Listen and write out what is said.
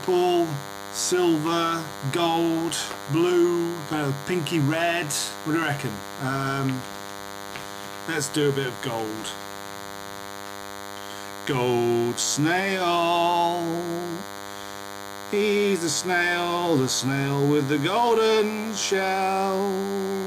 Purple, silver, gold, blue, kind of pinky red. What do you reckon? Um, let's do a bit of gold. Gold snail. He's the snail, the snail with the golden shell. My